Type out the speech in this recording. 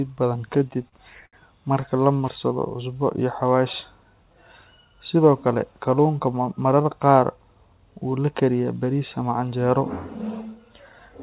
badan kadib marka la marsado cusbo iyo xawaash. Sidoo kale, kalluunku mararka qaar wuu la kariyaa bariis ama canjeero.